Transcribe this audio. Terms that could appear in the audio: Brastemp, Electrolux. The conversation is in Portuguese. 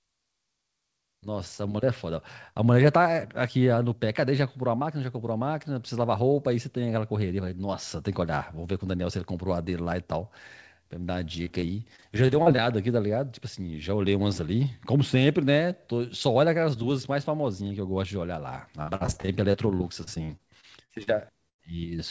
nossa, a mulher é foda. A mulher já tá aqui ah, no pé, cadê? Já comprou a máquina, já comprou a máquina, precisa lavar roupa, aí você tem aquela correria. Eu falei, Nossa, tem que olhar, vou ver com o Daniel se ele comprou a dele lá e tal. Pra me dar uma dica aí. Eu já dei uma olhada aqui, tá ligado? Tipo assim, já olhei umas ali. Como sempre, né? Tô- só olha aquelas duas mais famosinhas que eu gosto de olhar lá. A Brastemp e a Electrolux, assim. Você já... Isso.